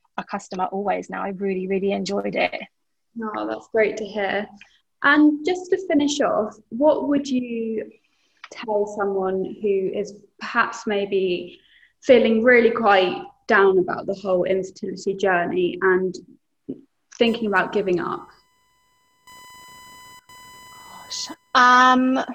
a customer always now. I really, really enjoyed it. No, oh, that's great to hear. And just to finish off, what would you tell someone who is perhaps maybe feeling really quite down about the whole infertility journey and thinking about giving up? Gosh, um,